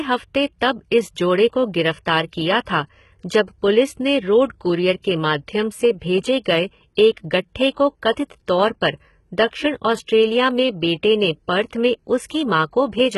हफ्ते तब इस जोड़े को गिरफ्तार किया था जब पुलिस ने रोड कूरियर के माध्यम से भेजे गए एक गट्ठे को कथित तौर पर दक्षिण ऑस्ट्रेलिया में बेटे ने पर्थ में उसकी माँ को भेजा